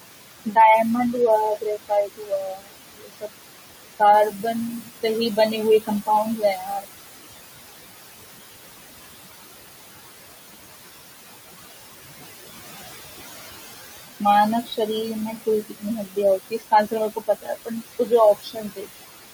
diamond हुआ graphite हुआ ये सब कार्बन से ही बने हुए कंपाउंड है यार मानव शरीर में कुल कितनी हड्डियां होती है इसका आंसर मेरे को पता है पर वो जो ऑप्शंस दे दी